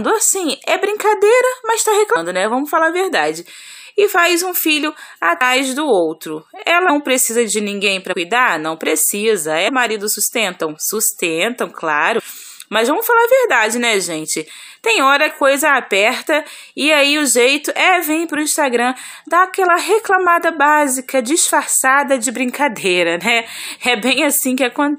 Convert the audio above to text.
Assim, é brincadeira, mas está reclamando, né? Vamos falar a verdade e faz um filho atrás do outro. Ela não precisa de ninguém para cuidar? Não precisa. Ela o marido sustentam? Sustentam, claro. Mas vamos falar a verdade, né, gente? Tem hora coisa aperta e aí o jeito é vir pro Instagram dar aquela reclamada básica, disfarçada de brincadeira, né? É bem assim que